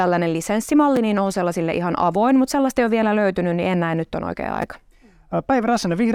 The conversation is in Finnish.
tällainen lisenssimalli, niin on sellaisille ihan avoin, mutta sellaista ei ole vielä löytynyt, niin en näe nyt on oikea aika. Päivä Räsänen,